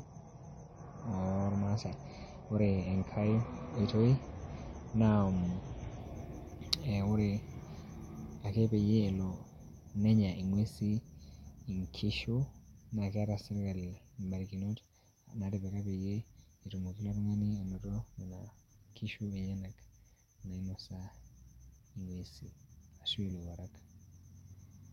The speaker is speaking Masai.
oolmaasai. ore enkae oitoi naa ore ake peyie elo nenya ing'uesi inkishu naa keeta serkali mbarikinot naatipika peyie etumoki ilo tung'aani anoto nena kishu enyenak nainosa ing'uesi ashu ilowuarak